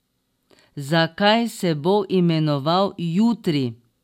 Zakaj se bo imenoval Jutri?